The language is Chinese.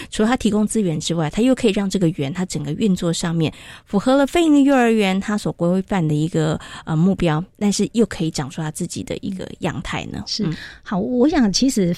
除了他提供资源之外，他又可以让这个园他整个运作上面符合了非营利幼儿园他所规范的一个呃目标，但是又可以讲出他自己的一个样态呢？是好，我想其实